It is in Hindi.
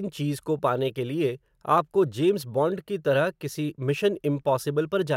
चीज़ को पाने के लिए, आपको, जेम्स बॉण्ड की तरह, किसी मिशन इम्पॉसिबल पर